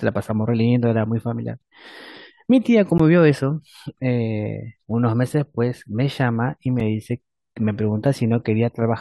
la pasamos re lindo, era muy familiar. Mi tía, como vio eso, eh, unos meses después me llama y me dice, me pregunta si no quería trabajar